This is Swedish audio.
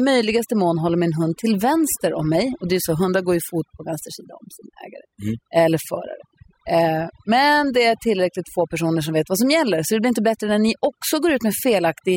möjligaste mån håller min hund till vänster om mig och det är så, hundar går ju fot på vänster sida om sin ägare mm. eller förare. Eh, men det är tillräckligt få personer som vet vad som gäller så det blir inte bättre när ni också går ut med felaktig